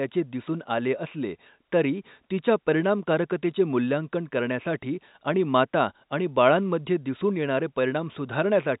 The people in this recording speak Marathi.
दिसून आले असले, तरी तिच्या परिणामकारकतेचे मूल्यांकन करण्यासाठी आणि माता आणि बाळांमध्ये दिसून येणारे परिणाम सुधारण्यासाठी